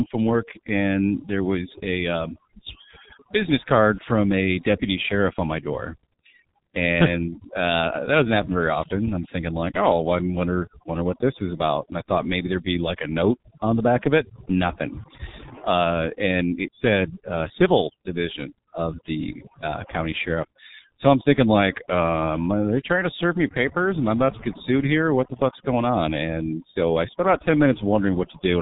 from work and there was a um, business card from a deputy sheriff on my door. And uh, that doesn't happen very often. I'm thinking like, oh, I wonder, wonder what this is about. And I thought maybe there'd be like a note on the back of it. Nothing uh, and it said uh, civil division of the uh, county sheriff. So I'm thinking like, um, they're trying to serve me papers. Am I about to get sued here? What the fuck's going on? And so I spent about ten minutes wondering what to do, and